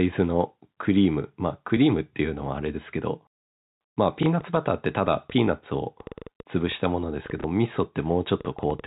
豆のクリーム。まあクリームっていうのはあれですけど。まあピーナッツバターってただピーナッツを潰したものですけど、味噌ってもうちょっと工